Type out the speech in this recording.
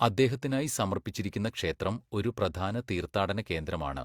അദ്ദേഹത്തിനായി സമർപ്പിച്ചിരിക്കുന്ന ക്ഷേത്രം ഒരു പ്രധാന തീർത്ഥാടന കേന്ദ്രമാണ്.